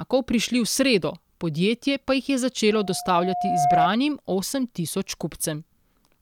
trakov prišli v sredo, podjetje pa jih je začelo dostavljati izbranim osem tisoč kupcem.